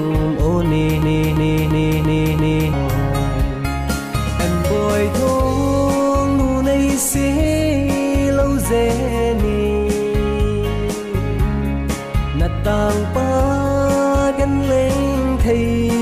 ô ninh si lâu dễ ni nà tàng ba gắn lên thầy